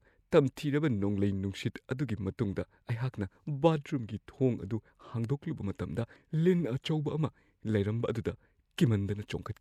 ꯇꯝꯊꯤꯔꯕ ꯅꯣꯡꯂꯩ ꯅꯨꯡꯁꯤꯠ ꯑꯗꯨꯒꯤ ꯃꯇꯨꯡꯗ, ꯑꯩꯍꯥꯛꯅ ꯕꯥꯊꯔꯨꯝꯒꯤ ꯊꯣꯡ ꯑꯗꯨ ꯍꯥꯡꯗꯣꯛꯂꯨꯕ ꯃꯇꯝꯗ ꯂꯤꯟ ꯑꯆꯧꯕ ꯑꯃ ꯂꯩꯔꯝꯕ ꯑꯗꯨꯗ ꯀꯤꯃꯟꯗꯅ ꯆꯣꯡꯈꯠꯈꯤ